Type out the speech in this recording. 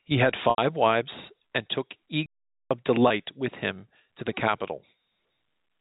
He had five wives, and took Eagle of Delight with him to the capital.